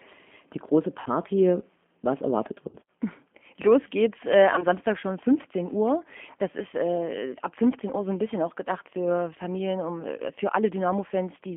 die große Party. Was erwartet uns? Los geht's äh, am Samstag schon 15 Uhr. Das ist äh, ab 15 Uhr so ein bisschen auch gedacht für Familien, um, äh, für alle Dynamo-Fans, die